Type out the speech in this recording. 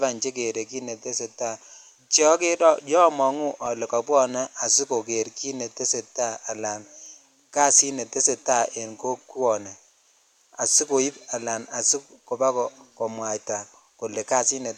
taban che keree kit netesetai cheomongu ole kabwonw asikoker kit netesetai ala kasit netesetai en kokwoni asikoib ala asibakomwataa kole kasit